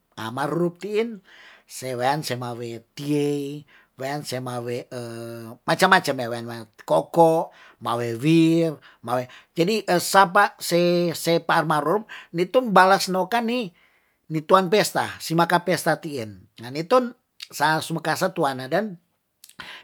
(hestination) marurup tin se wean semawe tie wean semawe (hestination) macam- macam mewen wean koko mawewir mawe jadi (hestination) sapa se parmarup nitumbalas nokan ni ni tuang pesta si maka pesta tien nitun sa sumekasa tuanadan